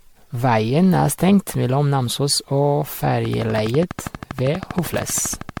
Veien er stengt mellom Namsos og ferjeleiet ved Hofles.